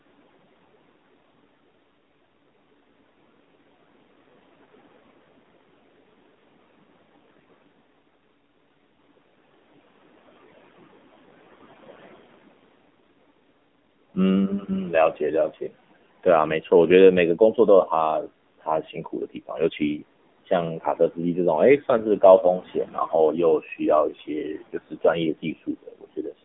嗯，嗯了解了解，对啊，没错，我觉得每个工作都有他他辛苦的地方，尤其像卡车司机这种，哎，算是高风险，然后又需要一些就是专业技术的，我觉得